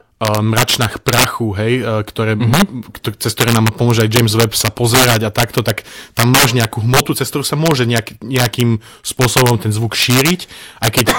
mračnách prachu, hej, e, ktoré, mm-hmm. cez ktoré nám pomôže aj James Webb sa pozerať a takto, tak tam máš nejakú hmotu, cez ktorú sa môže nejak, nejakým spôsobom ten zvuk šíriť, aj keď